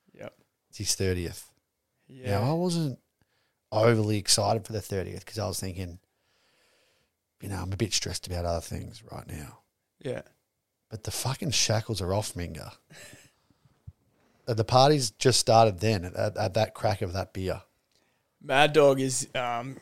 Yep. It's his 30th. Yeah. Now, I wasn't overly excited for the 30th because I was thinking, you know, I'm a bit stressed about other things right now. Yeah. But the fucking shackles are off, Minga. Uh, the party's just started then at, at, that crack of that beer. Mad Dog is um,